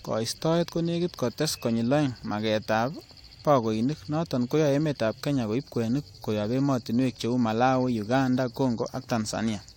koistoet konekit kotes konyil oeng magetab boikoinik, noton koyoe emetab Kenya ko ib kwenik koyob emotinwek cheu ;Malawai, uganda, Congo ak Tanzania.